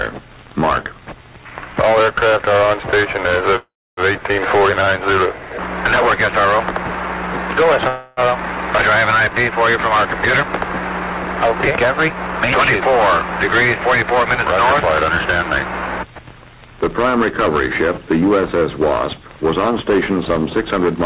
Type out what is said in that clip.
Mark. All aircraft are on station as of 18490. Network SRO. Go SRO. Roger, I have an IP for you from our computer. Okay. Discovery. 24 degrees, 44 minutes Roger, north. Flight, understand me. The prime recovery ship, the USS Wasp, was on station some 600